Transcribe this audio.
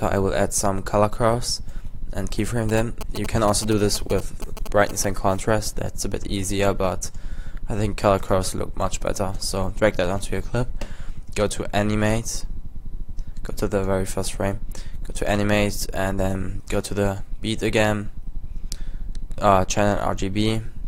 I will add some color curves and keyframe them. You can also do this with brightness and contrast, that's a bit easier, but I think color curves look much better. So drag that onto your clip, go to animate, go to the very first frame, go to animate and then go to the beat again, uh, channel RGB,